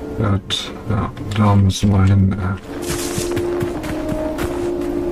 Ja da müssen wir hin. Äh.